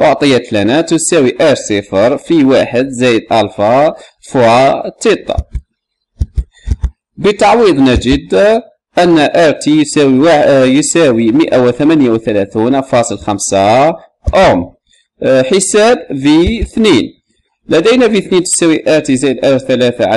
أعطيت لنا تساوي آر صفر في واحد زائد ألفا فوا تيتا بتعويض نجد أن RT يساوي آه، يساوي 138.5 أوم آه، حساب V2 لدينا V2 تساوي RT زائد R3